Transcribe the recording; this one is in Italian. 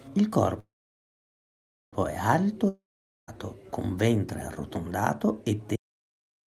Il corpo è alto allungato, con ventre arrotondato e testa